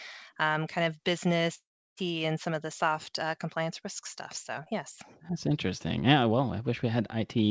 um, kind of business and some of the soft uh, compliance risk stuff. So, yes. That's interesting. Yeah. Well, I wish we had IT